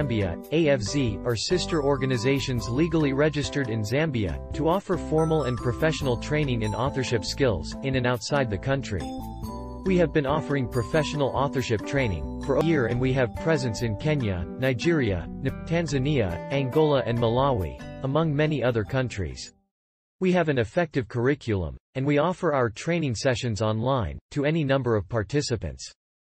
Zambia, AFZ, are sister organizations legally registered in Zambia, to offer formal and professional training in authorship skills, in and outside the country. We have been offering professional authorship training for year and we have presence in Kenya, Nigeria, Namibia, Tanzania, Angola and Malawi, among many other countries. We have an effective curriculum, and we offer our training sessions online, to any number of participants.